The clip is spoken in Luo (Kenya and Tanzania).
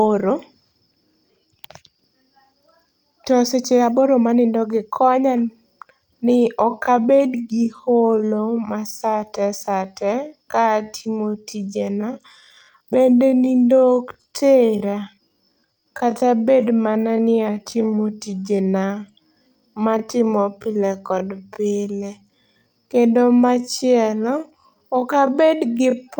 aboro to seche aboro manindo gi konya ni ok abed gi olo masate sate ka a timo tijen abende nindo ok tera kata bed mana ni atimo tijena matimo pile kod pile. Kendo machielo ok abed gi